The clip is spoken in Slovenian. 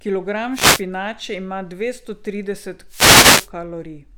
Kilogram špinače ima dvesto trideset kilokalorij.